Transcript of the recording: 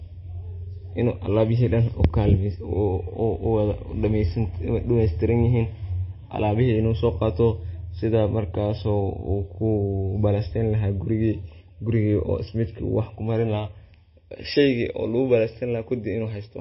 alabahaa dan ay udameys tiranyihin, alabihi inu soqato sidhaa markas oku balas tayni laha gurigi , gurigi oo ismidka oo wax kumarini laha sheygi oo lagu balas taynilaha kudi inu haysto.